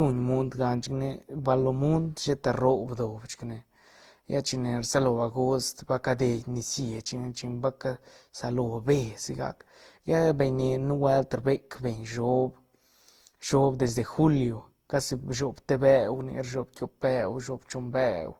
Suñ munt gan chic ne bal lo munt sheta roob doob chic ne lla chine rsalo agost ba cadei nicií chenga chen va casalo bee sigac ya beñ ni nuebuelt rbec beñ shop- shop desde julio casi shop te beu nic shop tiop beu shop choon beu